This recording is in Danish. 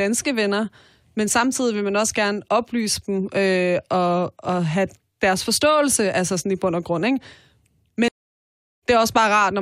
danske venner, men samtidig vil man også gerne oplyse dem øh, og, og have deres forståelse, altså sådan i bund og grund, ikke? Men det er også bare rart, når